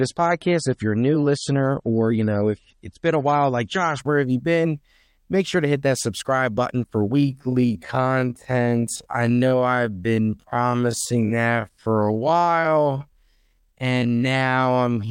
this podcast, if you're a new listener or, you know, if it's been a while, like Josh, where have you been? Make sure to hit that subscribe button for weekly content. I know I've been promising that for a while. And now I'm